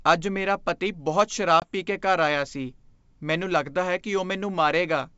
ਅੱਜ ਮੇਰਾ ਪਤੀ ਬਹੁਤ ਸ਼ਰਾਬ ਪੀ ਕੇ ਘਰ ਆਇਆ ਸੀ। ਮੈਨੂੰ ਲੱਗਦਾ ਹੈ ਕਿ ਉਹ ਮੈਨੂੰ ਮਾਰੇਗਾ ।